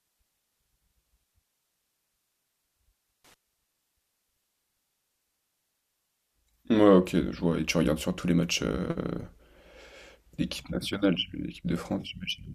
Ouais, ok, je vois. Et tu regardes sur tous les matchs euh, L'équipe nationale, j'ai- l'équipe de France, j'imagine.